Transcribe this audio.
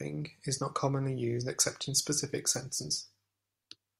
"dapping" is not commonly used except in specific senses.